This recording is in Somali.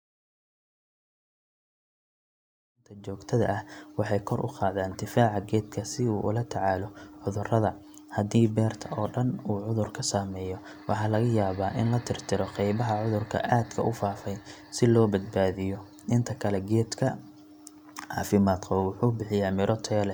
diyaariyo si fiican sidoo kale biyaha iyo bacriminta joogtada ah waxay kor u qaadaan difaaca geedka si uu ula tacaalo cudurrada haddii beerta oo dhan uu cudurku saameeyo waxaa laga yaabaa in la tirtirro qaybaha cudurka aadka u faafay si loo badbaadiyo inta kale geedka caafimaad qaba wuxuu bixiyaa miro tayo leh